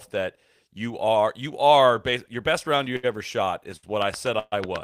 that you are you are bas- your best round you ever shot is what I said I was every